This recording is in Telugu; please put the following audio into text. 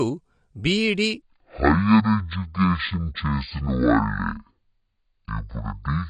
బీఈడీ హయ్యర్ ఎడ్యుకేషన్ చేసిన వాళ్ళే, ఇప్పుడు